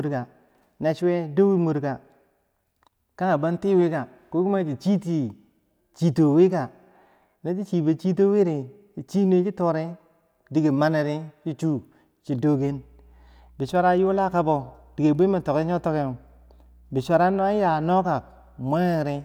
ka, nasuwe dor wi mur ka kage bo tiwika ko kuma chin chiti chito wika no chi chibo chito wiri chi chi nuwe chi to re, chi doken bisura yula kabo bisura yulakabo dike bwi mi toki yoh takew no bisura an yah noka mwemekri.